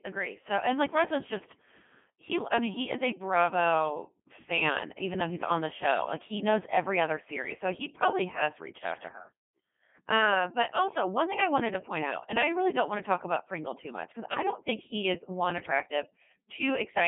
agree. So, and like Reza's just he. I mean, he is a Bravo fan, even though he's on the show. Like he knows every other series. So he probably has reached out to her. Uh, but also, one thing I wanted to point out, and I really don't want to talk about Pringle too much because I don't think he is one, attractive, two, exciting,